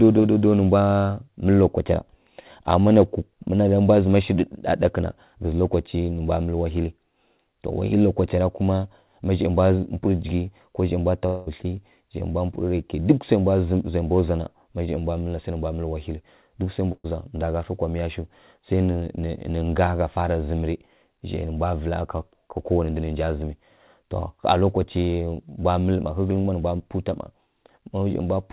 daw daw daw nǝ mbwa mǝlǝ lokwacara. Ama ma narǝ mbwa zǝma shirǝ ɗaɗakǝ na ghǝzǝ lokaci nǝ mbwa mǝlǝ wahilǝ. To wahilǝ lokacira ra kuma má zhai mbwa pulǝ jighǝ ko zhai mbwa ta hodlyi zhai mbwa purǝ raikai dukǝ swai mbwa zǝm zhai mbwa ndzwa na ma zhai mbwa mǝlǝ na sai nǝ mbwa mǝlǝ wahilǝ. Dukǝ swai mbwa ndzwa ndwa gha fǝ kwa miya shiw sai nǝ ngha gha fara zǝmǝrǝ zhai mbwa vǝla ká kowanai ndu nǝ mbwa zǝmǝ. To ƙha lokacia mbwa mǝlǝ mma, ghǝghǝlǝn má nǝ mbwa pupu twa mma. Ma zhai mbwa pu